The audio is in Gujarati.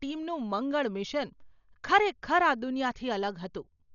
ટીમનું મંગળ મિશન ખરેખર આ દુનિયાથી અલગ હતું!